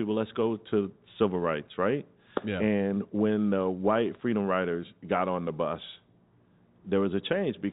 people, let's go to civil rights, right? Yeah. And when the white freedom riders got on the bus, there was a change